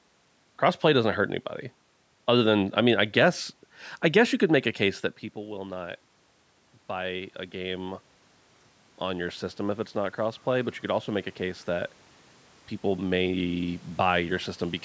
Cross play doesn't hurt anybody. Other than I mean, I guess I guess you could make a case that people will not buy a game on your system if it's not crossplay, but you could also make a case that people may buy your system